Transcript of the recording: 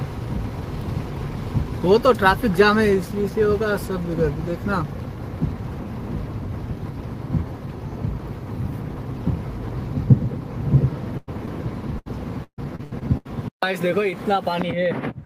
वो तो traffic jam है इसलिए से होगा सब देखना गाइस देखो इतना पानी है